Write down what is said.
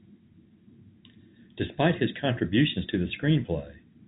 Despite his contributions to the screenplay,